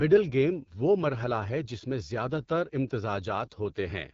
Middle game وہ مرحلہ ہے جس میں زیادہ تر امتزاجات ہوتے ہیں۔